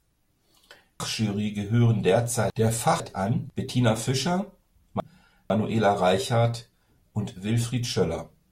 Der Fachjury gehören derzeit an: Bettina Fischer, Manuela Reichart und Wilfried Schoeller.